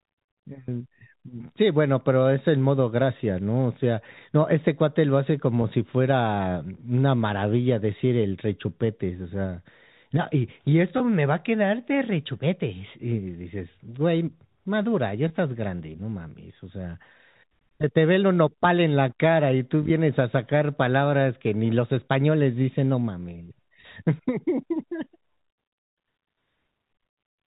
Mm, Sí, bueno, pero es el modo gracia, ¿no? O sea, no, este cuate lo hace como si fuera una maravilla decir el rechupetes, o sea, no, y, y esto me va a quedar de rechupetes. Y dices, güey, madura, ya estás grande, no mames, o sea, se te ve el nopal en la cara y tú vienes a sacar palabras que ni los españoles dicen, no mames.